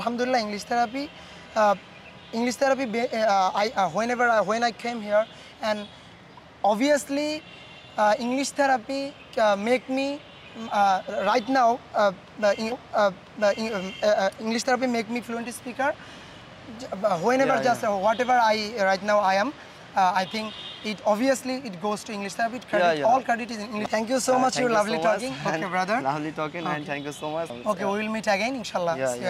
alhamdulillah, English therapy, English therapy, I, whenever I, when I came here and obviously English therapy make me uh, right now, uh, um, uh, English therapy make me fluent speaker. Whenever, yeah, just yeah. whatever I right now I am, I think it obviously it goes to English Sabit. Credit, yeah, yeah. all credit is in English. Thank you so uh, much. You lovely so talking. Okay, brother. Lovely talking okay. and thank you so much. Okay, yeah. we will meet again, inshallah. Yeah, See